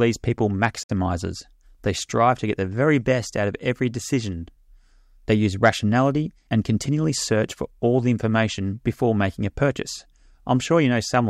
these people maximizers. They strive to get the very best out of every decision. They use rationality and continually search for all the information before making a purchase I'm sure you know someone,